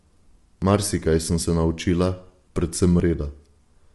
Marsikaj sem se naučila, predvsem reda.